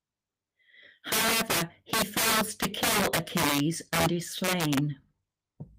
However, he fails to kill Achilles, and is slain.